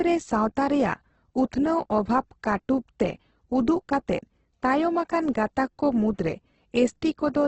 ᱨᱮ ᱥᱟᱣᱛᱟ ᱨᱮᱭᱟᱜ ᱩᱛᱷᱱᱟᱹᱣ ᱚᱵᱷᱟᱵᱽ ᱠᱟᱴᱩᱵᱛᱮ ᱩᱫᱩᱜ ᱠᱟᱛᱮᱫ, ᱛᱟᱭᱚᱢ ᱟᱠᱟᱱ ᱜᱟᱛᱟᱠ ᱠᱚ ᱢᱩᱫᱽᱨᱮ, ᱮᱥ ᱴᱤ ᱠᱚᱫᱚ